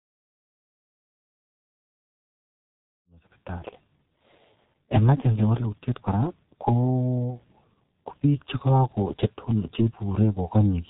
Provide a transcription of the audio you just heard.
akobakomit mugonjwa nekamii yoton akolabatunen konyo sibitali emergency walutietkoraa kobik chebure kolanye